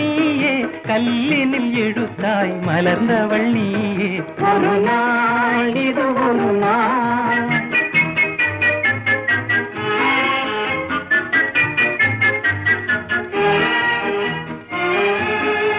நீயே கல்லினில் எழுத்தாய் மலர்ந்தவள் நீயே ஒரு நாள் இது ஒரு நாள்